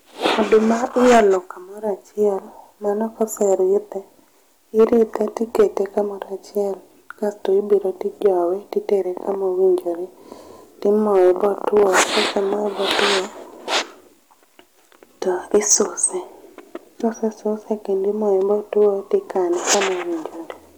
Oduma iyalo kamoro achiel, mano koserithe. Irithe tikete kamoro achiel, kasto ibiro tigawe titere kamowinjore, timoye botuwo. Kosemoye botuwo, to isuse. Kosesuse, kendo imoye botuwo tikane kama owinjore.